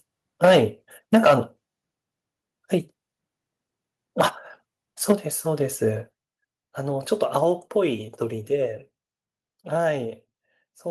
はい。なんかあの、はい。あ、そうです、そうです。あの、ちょっと青っぽい鳥で、はい。そ